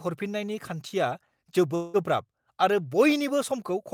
हरफिन्नायनि खान्थिया जोबोद गोब्राब आरो बयनिबो समखौ खहा